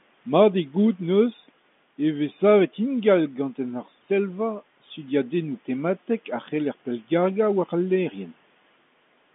Mat eo gouzout neuze e vez savet ingal gant an Arsellva studiadennoù tematek a c’heller pellgargañ war al lec'hienn.